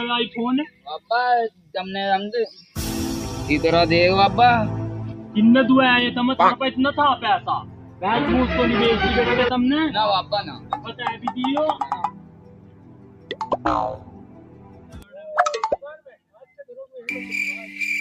नवे आई फोन बाबा हमने हम तो बाबा किन्नत हुआ इतना था पैसा बैग મૂકતો ની બેસી ગઈ કે તમને ના બાપા ના બતાવી દીયો सारी